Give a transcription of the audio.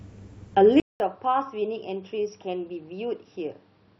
a list of past winning entries can be viewed here